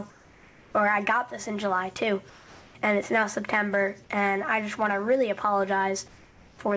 or I got this in July too, and it's now September, and I just want to really apologize for